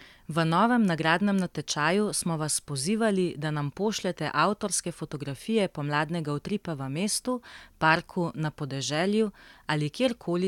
V novem nagradnem natečaju smo vas pozivali, da nam pošljete avtorske fotografije pomladnega utripa v mestu, parku, na podeželju ali kjer koli